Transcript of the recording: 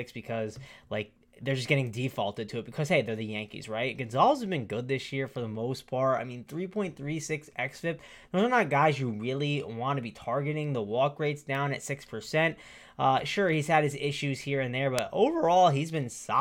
because like they're just getting defaulted to it because hey, they're the Yankees, right? Gonzalez has been good this year for the most part. I mean, 3.36 xFIP. Those are not guys you really want to be targeting. The walk rate's down at six percent. Uh, sure, he's had his issues here and there, but overall, he's been solid.